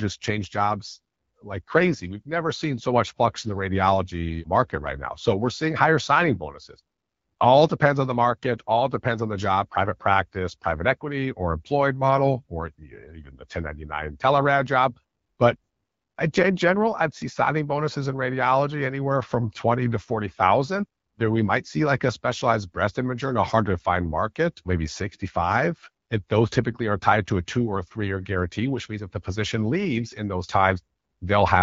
change jobs like crazy. We've never seen so much flux in the radiology market right now. So we're seeing higher signing bonuses. All depends on the market, all depends on the job, private practice, private equity, or employed model, or even the 1099 telerad job. But in general, I'd see signing bonuses in radiology anywhere from 20 to 40,000. There we might see like a specialized breast imager in a hard to find market, maybe 65 if those typically are tied to a two or three year guarantee, which means if the physician leaves in those times, they'll have